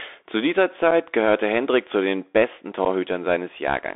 Zu dieser Zeit gehörte Hendrik zu den besten Torhütern seines Jahrgangs.